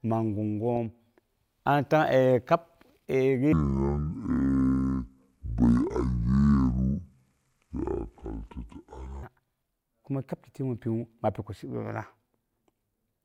ma gunggungngoom an tang eee kab gimis na a zhiyətru ta kalta ti ana. kuma kab ti kigu mi piwu ma pi guisigosina